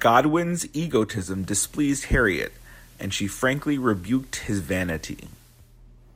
Godwin's egotism displeased Harriet, and she frankly rebuked his vanity.